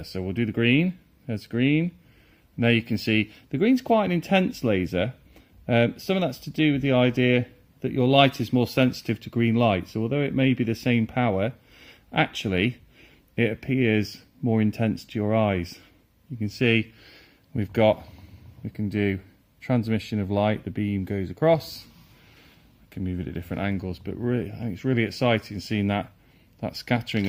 So we'll do the green. There's green. Now there you can see the green's quite an intense laser. Um, some of that's to do with the idea that your light is more sensitive to green light. So although it may be the same power, Actually, it appears more intense to your eyes. You can see we've got, we can do transmission of light, the beam goes across. I can move it at different angles, but really, I think it's really exciting seeing that, that scattering